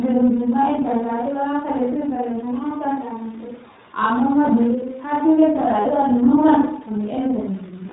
mizinima eni cacaye na kale sebai ballatana har cacama miyow, amman wadiye ha tingenta rayuwaniu normal ka mi'yani ka mizini,